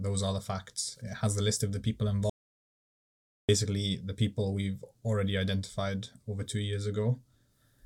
those are the facts. It has the list of the people involved, basically the people we've already identified over two years ago.